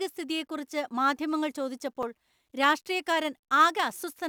സാമ്പത്തികസ്ഥിതിയെക്കുറിച്ച് മാധ്യമങ്ങൾ ചോദിച്ചപ്പോൾ രാഷ്ട്രീയക്കാരൻ ആകെ അസ്വസ്ഥനായത്